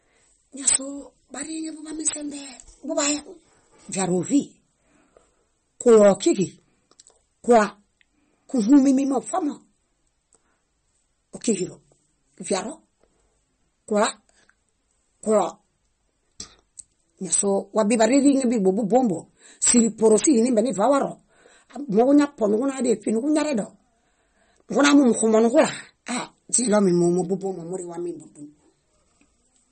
Ñásoo bariŋeḃuḃamisembe buḃaehũ: viaro óvii, kuloo ókiġi, kula kúhuumi mimoṗomo. Ókiġilo viro, kula, kuloo. Ñásoo wabiḃaririŋe bíḃi bóbubombo, síriipuõosihi nembenivawaro, muġuñapuõ nuġuna déṗi nuġuñarelo, nuġunamumuxumo nuġula, aɂ źiɭomi móomobubomo murĩwa min búdun.